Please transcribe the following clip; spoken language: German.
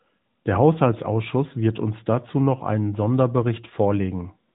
Der Haushaltsausschuss wird uns dazu noch einen Sonderbericht vorlegen.